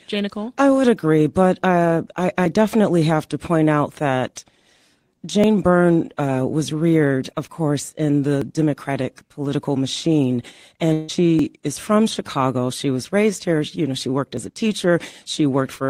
Jane Nicole? I would agree, but uh, I, I definitely have to point out that Jane Byrne uh, was reared, of course, in the Democratic political machine, and she is from Chicago. She was raised here. You know, she worked as a teacher. She worked for